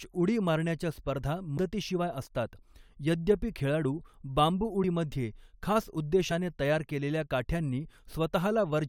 उडी मारण्याच्या स्पर्धा मदतीशिवाय असतात, यद्यपि खेळाडू बांबू उडी मध्ये खास उद्देशाने तयार केलेल्या काठ्यांनी स्वतहाला वरच्या